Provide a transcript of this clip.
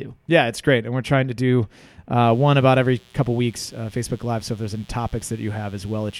too. Yeah, it's great, and we're trying to do uh, one about every couple weeks uh, Facebook Live. So if there's any topics that you have as well that